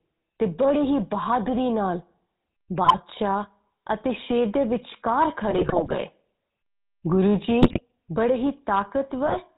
ਤੇ ਬੜੀ ਹੀ ਬਹਾਦਰੀ ਨਾਲ ਬਾਦਸ਼ਾਹ ਅਤੇ ਸ਼ੇਰ ਦੇ ਵਿਚਕਾਰ ਖੜੇ ਹੋ ਗਏ ਗੁਰੂ ਜੀ ਬੜੇ ਹੀ ਤਾਕਤਵਰ